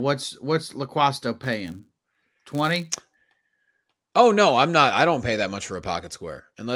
What's what's LaQuasto paying? Twenty. Oh no, I'm not. I don't pay that much for a pocket square unless